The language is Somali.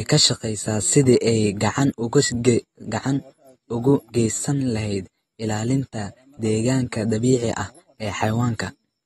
ka shaqeysaa sidii ay gacan uga geysan lahayd ilaalinta deegaanka dabiiciga ah ee xayawaanka.